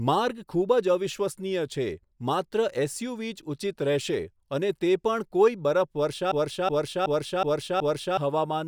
માર્ગ ખૂબ જ અવિશ્વનીય છે, માત્ર એસયુવી જ ઉચિત રહેશે અને તે પણ કોઈ બરફવર્ષા હવામાનના